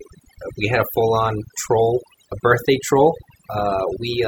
we had a full on troll, a birthday troll. Uh, we